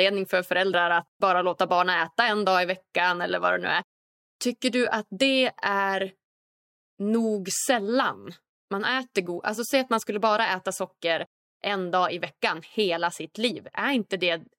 anledning för föräldrar att bara låta barn äta en dag i veckan eller vad det nu är. Tycker du att det är nog sällan man äter godis? Alltså säg att man skulle bara äta socker en dag i veckan hela sitt liv. Är inte det